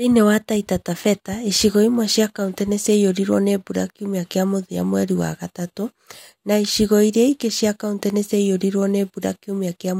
Thiini wa Taita Taveta icigo imwe cia county ni͂ ciaiyu͂rirwo ni͂ mbura kiumia ki͂a mu͂thia mweri wa gatatu͂ na icigo iria ingi͂ cia county ni͂ ciaiyu͂rirwo ni͂ mbura kiumia ki͂a